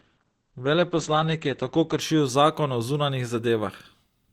Veleposlanik je tako kršil zakon o zunanjih zadevah.